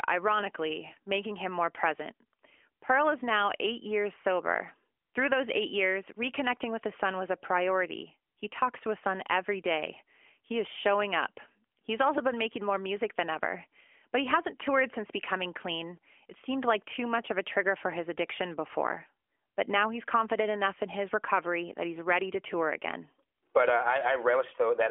ironically, making him more present. Pearl is now eight years sober. Through those eight years, reconnecting with his son was a priority. He talks to his son every day. He is showing up. He's also been making more music than ever. But he hasn't toured since becoming clean. It seemed like too much of a trigger for his addiction before. But now he's confident enough in his recovery that he's ready to tour again. But uh, I, I relish, though, that